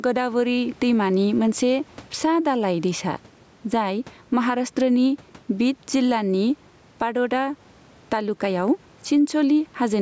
ग'दावभ'रि दैमानि मोनसे फिसा दालाइ दैसा, जाय महाराष्ट्रनि बिड जिल्लानि पाट'डा तालुकायाव चिनच'ली हाजोनि